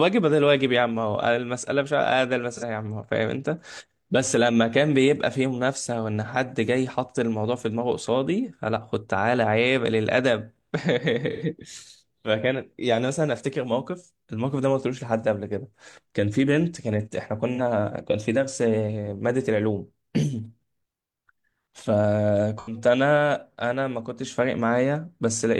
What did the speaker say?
الواجب ده الواجب يا عم اهو المساله مش عارف- آه ده المساله يا عم اهو فاهم انت بس لما كان بيبقى فيه منافسه وان حد جاي حط الموضوع في دماغه قصادي فلا خد تعالى عيب للادب فكان يعني مثلا افتكر موقف الموقف ده ما قلتلوش لحد قبل كده كان في بنت كانت احنا كنا كان في درس آه، ماده العلوم فكنت انا انا ما كنتش فارق معايا بس لقيت